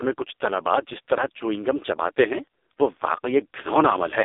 میں کچھ طلبہ جس طرح چیونگ گم چباتے ہیں وہ واقعی ایک گھناؤنا عمل ہے۔